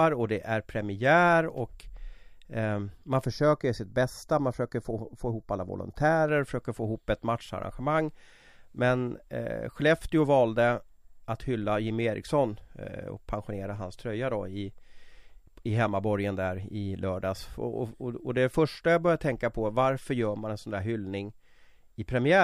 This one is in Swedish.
och det är premiär och um, man försöker göra sitt bästa, man försöker få, få ihop alla volontärer, försöker få ihop ett matcharrangemang Men uh, Skellefteå valde att hylla Jimmy Eriksson uh, och pensionera hans tröja då i i hemmaborgen där i lördags och, och, och det första jag började tänka på varför gör man en sån där hyllning i premiären?